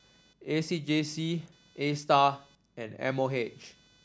A C J C Astar and M O H